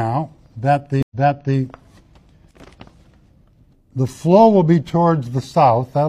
now that the, the flow will be towards the south. That'll